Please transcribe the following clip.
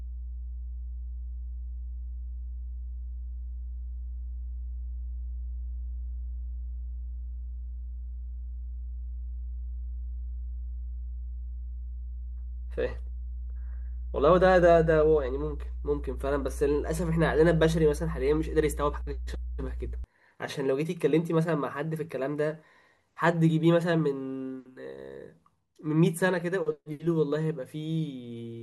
فاهم والله هو ده ده ده هو يعني ممكن ممكن فعلا بس للاسف احنا عقلنا البشري مثلا حاليا مش قادر يستوعب حاجه شبه كده عشان لو جيتي اتكلمتي مثلا مع حد في الكلام ده حد جيبيه مثلا من آه، من 100 سنه كده وقولي له والله هيبقى في